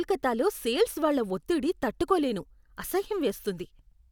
కోల్కతాలో సేల్స్ వాళ్ళ ఒత్తిడి తట్టుకోలేను. అసహ్యం వేస్తుంది.